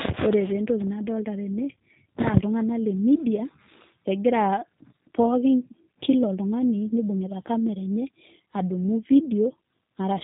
Ore taa entoki nadoolta tene naa iltunganak le midia egira pookin kila oltungani nibungita kamera enye adumu fidio arashu